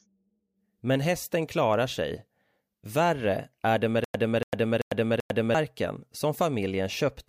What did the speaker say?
Men hästen klarar sig. Värre är det med Graningeverken som familjen köpte